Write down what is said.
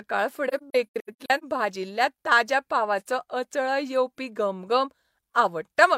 सकाळफुडें बेकरेंतल्यान भाजिल्ल्या ताज्या पावाचो अचळय येवपी घमघम आवडटा